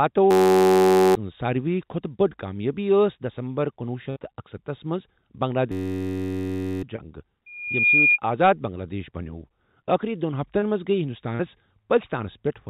سٕنز ساروٕے کھوتہٕ بٔڑ کامیٲبی ٲس دسمبر کُنوُہ شیٚتھ تہٕ اکستتھس منز بنگلا ہُند جنگ ، ییٚمہِ سٕتۍ آزاد بنگلا دیش بنیو ، ٲخری دۄن ہفتن منٛز گٔیۍ ہندوستانس پٲکستانس پیٹھ